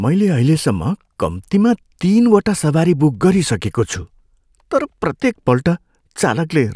मैले अहिलेसम्म कम्तीमा तिनवटा सवारी बुक गरिसकेको छु, तर प्रत्येकपल्ट चालकले